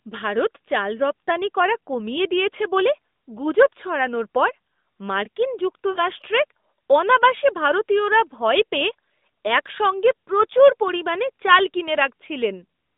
ভারত চাল রপ্তানি করা কমিয়ে দিয়েছে বলে গুজব ছড়ানোর পর মার্কিন যুক্তরাষ্ট্রের অনাবাসী ভারতীয়রা ভয় পেয়ে একসঙ্গে প্রচুর পরিমাণে চাল কিনে রাখছিলেন।